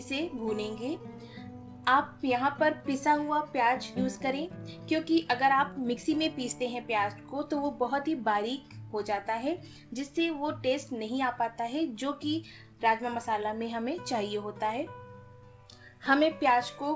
इसे भूनेंगे आप यहाँ पर पिसा हुआ प्याज यूज़ करें क्योंकि अगर आप मिक्सी में पीसते हैं प्याज को तो वो बहुत ही बारीक हो जाता है जिससे वो टेस्ट नहीं आ पाता है जो कि राजमा मसाला में हमें चाहिए होता है हमें प्याज को